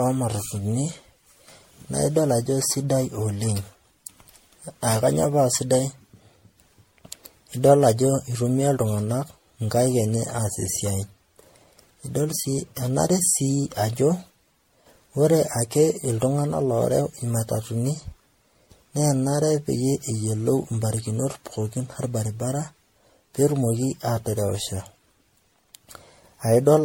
oo imatatuni, naa idol ajo sidai oleng' , aa kainyooo paa sidai, idol ajo eitumiya iltung'ana inkaik aas esiai. Idol sii enare siia ajo, ore ake iltung'ana ooreu imatatuni, naa enare pee eyolou imbarakinot pookin olbaribara pee etumoki atarewisho. Idol